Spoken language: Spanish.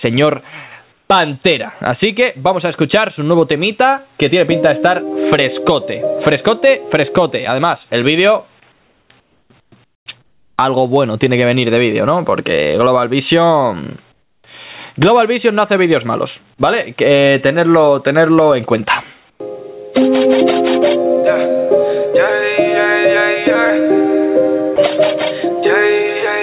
señor Pantera. Así que vamos a escuchar su nuevo temita que tiene pinta de estar frescote. Frescote, frescote. Además, el vídeo algo bueno tiene que venir de vídeo, ¿no? Porque Global Vision... Global Vision no hace vídeos malos, ¿vale? Eh, tenerlo, tenerlo en cuenta.